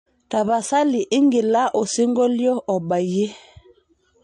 tapasali ingila osingolio obayie